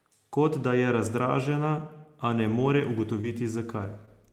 Kot da je razdražena, a ne more ugotoviti, zakaj.